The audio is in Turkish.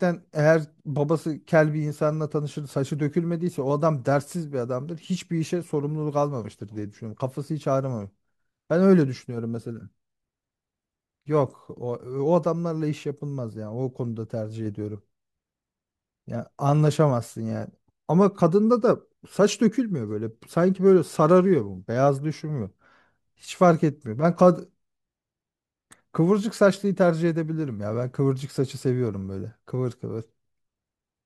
eğer babası kel bir insanla tanışır saçı dökülmediyse o adam dertsiz bir adamdır. Hiçbir işe sorumluluk almamıştır diye düşünüyorum. Kafası hiç ağrımamış. Ben öyle düşünüyorum mesela. Yok o, o adamlarla iş yapılmaz yani. O konuda tercih ediyorum. Ya anlaşamazsın yani. Ama kadında da saç dökülmüyor böyle. Sanki böyle sararıyor bu. Beyaz düşmüyor. Hiç fark etmiyor. Ben kad Kıvırcık saçlıyı tercih edebilirim ya. Ben kıvırcık saçı seviyorum böyle. Kıvır kıvır.